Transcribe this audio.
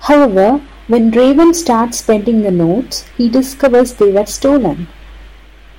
However, when Raven starts spending the notes, he discovers they were stolen.